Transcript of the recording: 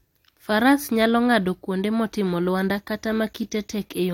Faras nyalo ng'ado kuonde motimo lwanda kata ma kite tek e yo